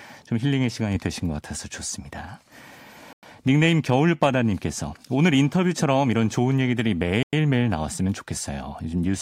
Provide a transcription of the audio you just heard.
좀 힐링의 시간이 되신 것 같아서 좋습니다. 닉네임 겨울바다님께서 오늘 인터뷰처럼 이런 좋은 얘기들이 매일매일 나왔으면 좋겠어요. 요즘 뉴스나